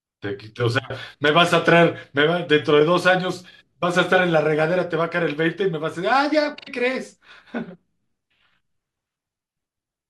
te quito. O sea, me vas a traer, me va, dentro de dos años vas a estar en la regadera, te va a caer el veinte y me vas a decir, ah, ya, ¿qué crees?